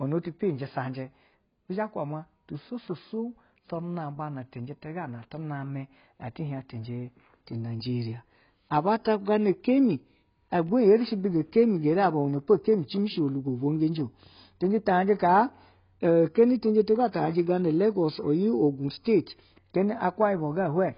anuto pejesanje, bisha kuba ma tisosu nnamba na cinje tiga atu name ati hie ticije ti najeriya, abata gana zekmi egoyi eshi abiga kemi geri abao wenepo kemi cimi shi oholobo hulejeo cinjɛ gana legos oyo, ogun state heen akwa ibom ga hive.